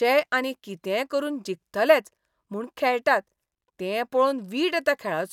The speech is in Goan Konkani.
कशेय आनी कितेंय करून जिखतलेच म्हूण खेळटात तें पळोवन वीट येता खेळाचो.